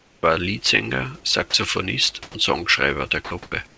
war Leadsänger, Saxophonist und Songschreiber der Gruppe.